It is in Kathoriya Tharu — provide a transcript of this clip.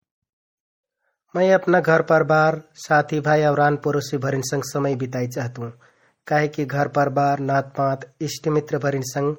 मै अपना घरपरबार, साथिभाइ आउ रानपरोसिभरिन संघ समय बिताइ चहतुँ काहिककि घरपरबार, नाँतपाँत, इष्‍टमित्रभरिन संघ